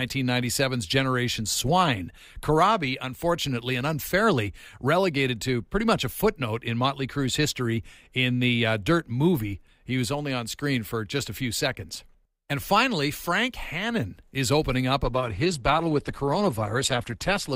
1997's Generation Swine. Corabi, unfortunately and unfairly, relegated to pretty much a footnote in Motley Crue's history in the uh, Dirt movie. He was only on screen for just a few seconds. And finally, Frank Hannon is opening up about his battle with the coronavirus after Tesla